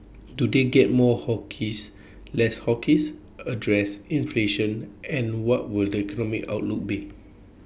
do they get more hawkish less hawkish address inflation and what will the economic outlook be